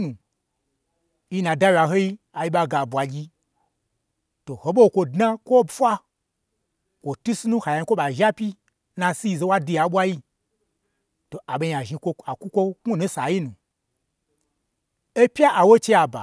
nu, yin na dawo yiya hoi a yi ɓa ge a bwagyi, to ho ɓa gye kwo dna kwo n fwa, kwo twu snu nu, ha gye anyi kwo ɓa zhapyi nnasii ozan wa diya n ɓwayi. To aɓei azhni kwo akwu kwo knwu nu n sayi nu. Opya awo cei aba,